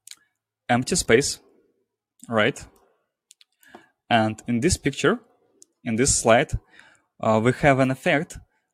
empty space, right? And in this picture, in this slide, uh, we have an effect